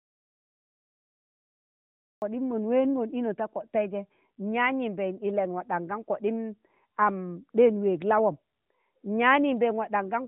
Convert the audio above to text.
koɗim mọn weeṇgon ino ta ko kẹije nyaan yimbei n ile nwaa ɗaṇg da ka koɗim am ɗen weeg lawọm, nyaan yimbe nwaa ɗang ka